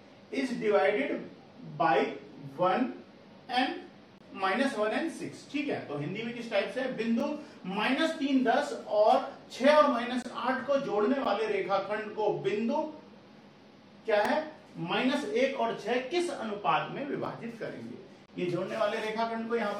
is divided by one and minus one and six ठीक है तो हिंदी में किस टाइप से बिंदु माइनस तीन दस और छह और माइनस आठ को जोड़ने वाले रेखाखंड को बिंदु क्या है माइनस एक और छह किस अनुपात में विभाजित करेंगे ये जोड़ने वाले रेखाखंड को यहां